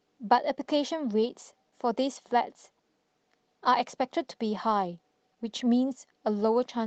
but application rates for these flats are expected to be high which means a lower chance